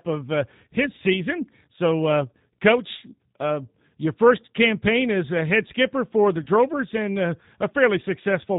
of uh, his season. So, uh, coach, uh, your first campaign as a head skipper for the Drovers and uh, a fairly successful